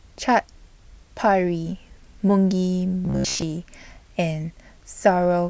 Chaat Papri Mugi Meshi and Sauerkraut